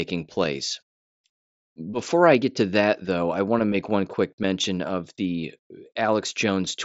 taking place. Before I get to that, though, I want to make one quick mention of the uh, Alex Jones